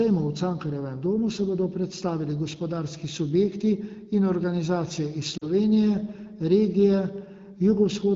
sejmu v Cankarjevem domu se bodo predstavili gospodarski subjekti in organizacije iz Slovenije, regije Jugovzhodne